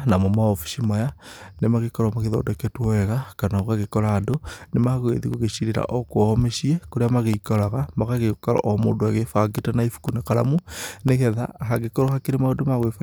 namo maobici maya nĩ magĩkoragwo mathondeketwo wega kana ũgagĩkora andũ nĩ magũgĩthiĩ gũgĩcirĩra o kwao mĩcĩĩ kũrĩa magĩikaraga. Magagĩkorwo o mũndũ ebangĩte na ĩbuku na karamu nĩgetha hangĩkorwo hakĩrĩ maũndũ megũgĩbatara